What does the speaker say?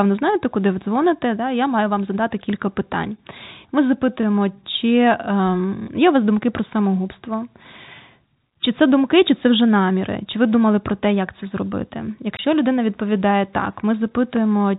напевно знаєте, куди ви дзвоните. Да? Я маю вам задати кілька питань. Ми запитуємо, чи ем, є у вас думки про самогубство. Чи це думки, чи це вже наміри? Чи ви думали про те, як це зробити? Якщо людина відповідає так, ми запитуємо,